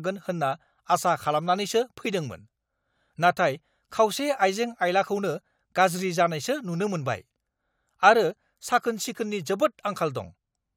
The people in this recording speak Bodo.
हागोन होन्ना आसा खालामनानैसो फैदोंमोन, नाथाय खावसे आइजें-आइलाखौनो गाज्रि जानायसो नुनो मोनबाय, आरो साखोन-सिखोननि जोबोद आंखाल दं।